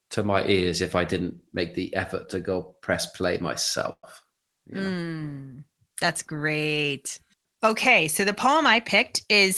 to my ears if I didn't make the effort to go press play myself. You know? mm, that's great. Okay, so the poem I picked is